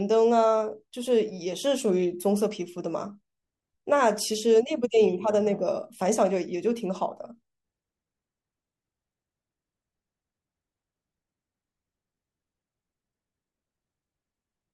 灯啊，就是也是属于棕色皮肤的嘛，那其实那部电影它的那个反响就也就挺好的。